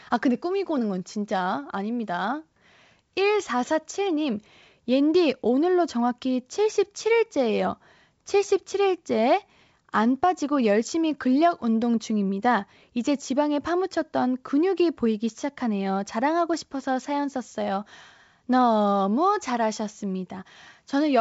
아, 근데 꾸미고 오는 건 진짜 아닙니다. 1447님, 옌디, 오늘로 정확히 77일째예요. 77일째, 안 빠지고 열심히 근력 운동 중입니다. 이제 지방에 파묻혔던 근육이 보이기 시작하네요. 자랑하고 싶어서 사연 썼어요. 너무 잘하셨습니다. 저는